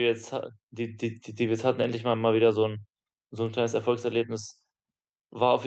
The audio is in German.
wir jetzt, ha- die, die, die, die wir jetzt hatten, endlich mal, mal wieder so ein, so ein kleines Erfolgserlebnis. War auf